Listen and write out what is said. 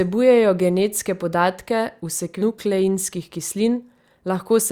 Vsebujejo genetske podatke v sekvenci nukleinskih kislin, lahko